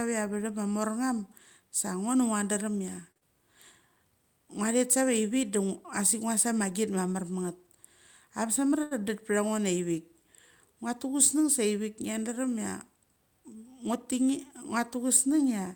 tha a vethemer mamo nam sa ngo da ngia dram cha ngo thet save ithvik da ngo sik amagit ma mermet nget. Abes mamar dit pacha ngo nave vik nga tu gusung savek ngia dram cha nga tu gusung cha